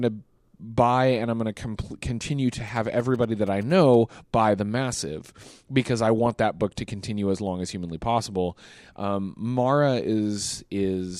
to buy and I'm going to continue to have everybody that I know buy the massive because I want that book to continue as long as humanly possible. Um, Mara is is